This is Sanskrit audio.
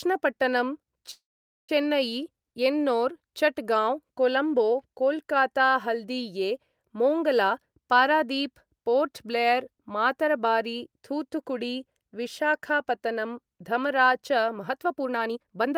Krishnapatnam, Chennai, Ennore, Chittagong, Colombo, Kolkata Haldia, Mongla, Paradip, Port Blair, Matarbari, Thoothukudi, Visakhapatnam, Dhamra च महत्त्वपूर्णानि